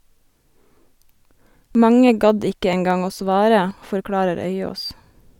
Mange gadd ikke engang å svare, forklarer Øyaas.